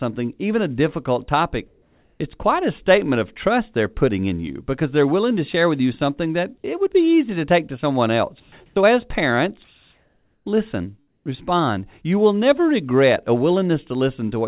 something, even a difficult topic, it's quite a statement of trust they're putting in you because they're willing to share with you something that it would be easy to take to someone else. So, as parents, listen, respond. You will never regret a willingness to listen to what